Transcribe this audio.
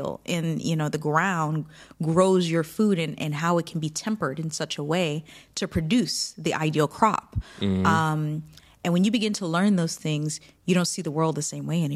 in you know the ground grows your food and, and how it can be tempered in such a way to produce the ideal crop. Mm-hmm. Um, and when you begin to learn those things, you don't see the world the same way